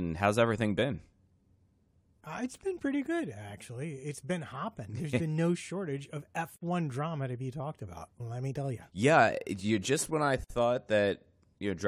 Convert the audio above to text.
and how's everything been? Uh, it's been pretty good, actually. It's been hopping. There's been no shortage of F1 drama to be talked about, let me tell you. Yeah, you just when I thought that you know